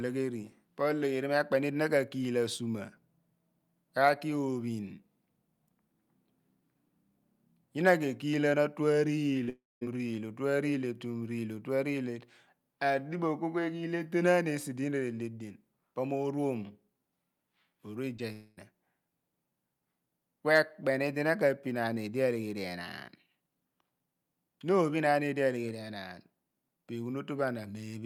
olegheri aniir pho ana ku enaan olegheri po legheri mo ekype ni di na ka kiil asuma kaki opkiin yina ke kiil ghan otue riil riil otua riil adibohu eghiil eten anaani esi di yina re le edien po mo rom me ru izea ku ekpe ni di ka pin aniir di alegheri enaan na ophiin aniir di alegheri enaan pe eghun otu pho ana me